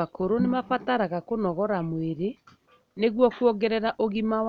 akũru nĩmabataraga kũnogora mwĩri nĩgũo kũongerera ũgima